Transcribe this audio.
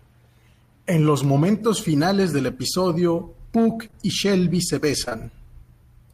En los momentos finales del episodio, Puck y Shelby se besan.